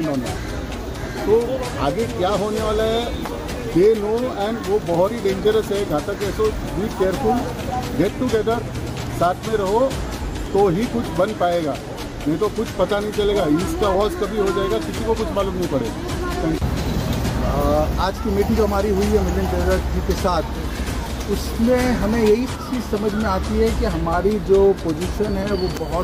on तो आगे क्या होने वाला है दे नो एंड वो बहुत ही डेंजरस है घातक है so be careful get together साथ में रहो तो ही कुछ बन पाएगा नहीं तो कुछ पता नहीं चलेगा इसका वॉज कभी हो जाएगा किसी को कुछ मालूम नहीं पड़ेगा थैंक यू आज की मीटिंग जो हमारी हुई है मिलिंद चौधरी जी के साथ उसमें हमें यही चीज़ समझ में आती है कि हमारी जो पोजीशन है वो बहुत